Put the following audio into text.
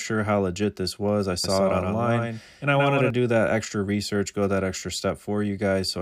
sure how legit this was. I saw it online and I wanted to do that extra research, go that extra step for you guys. So